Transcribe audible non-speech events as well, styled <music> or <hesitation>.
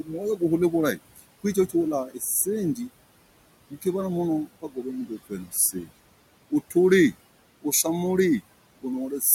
uleekuu vulai nichoo ulah zisendii pana uv <hesitation> mnduu wakwenyaa zisendii utrii usaml <hesitation> pakah unyol <hesitation>